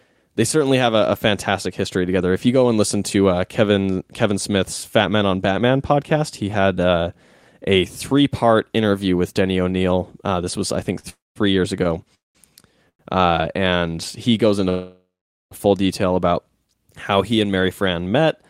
they certainly have a, a, fantastic history together. If you go and listen to uh, Kevin Kevin Smith's Fat Man on Batman podcast, he had a three part interview with Denny O'Neil. this was, I think, three years ago, and he goes into full detail about how he and Marifran met